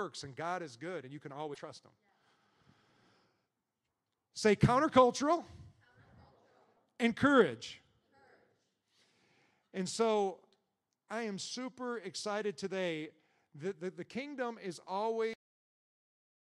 works and God is good and you can always trust Him. Say countercultural, countercultural. encourage. And so I am super excited today. The, the, the kingdom is always to